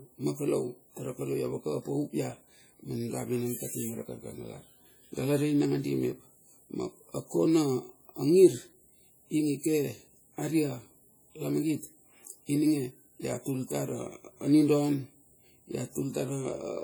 ma kalou, tara kalou ia vakapa up ia, manunda vinan kati marakaraka nalar. Dala rei nangandi mep akona angir, ing ike aria lamangit, ininge ia tul tar a nindon. Ia tul tara